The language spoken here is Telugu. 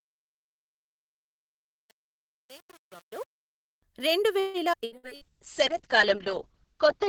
యుకె కేంద్ర మంత్రి ట్రస్ నేతృత్వంలో రెండు వేల ఇరవై శరత్కాలంలో కొత్త